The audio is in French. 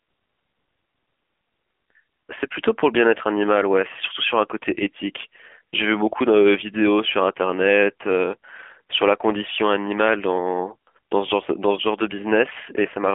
C'est plutôt pour le bien-être animal, ouais. C'est surtout sur un côté éthique. J'ai vu beaucoup de vidéos sur Internet, euh, sur la condition animale dans, dans ce genre, dans ce genre de business et ça m'a